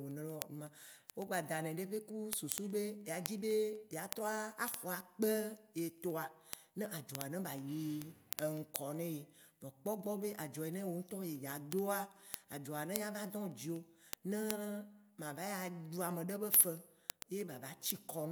ne le wɔ ŋma wo gba danɛ ɖi ku susu be yea dzi be yea trɔ axɔ akpe ye tɔa, ne adzɔa ne ba yi eŋkɔ ne ye. Vɔ kpɔgbɔ be, adzo yi ne woŋtɔ ye dza doa, adzɔa ne ya va dɔ̃ dziwò ne ma va ayi ɖu ameɖe be ƒe ye ba va tsi kɔ